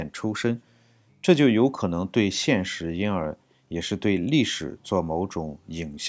抽身，这就有可能对现实，因而也是对历史做某种影